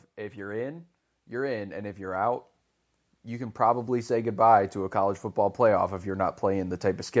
if you're in, you're in, and if you're out, you can probably say goodbye to a college football playoff if you're not playing the type of